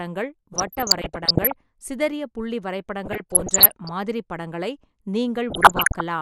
வட்ட வரைபடங்கள், சிதறிய புள்ளி வரைபடங்கள் போன்ற மாதிரிபடங்களை நீங்கள் உருவாக்கலாம்.